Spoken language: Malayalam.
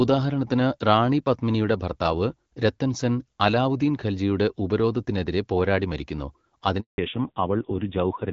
ഉദാഹരണത്തിന്, റാണി പത്മിനിയുടെ ഭർത്താവ് രത്തൻ സെൻ അലാവുദ്ദീൻ ഖൽജിയുടെ ഉപരോധത്തിനെതിരെ പോരാടി മരിക്കുന്നു, അതിനുശേഷം അവൾ ഒരു ജൗഹറിനെ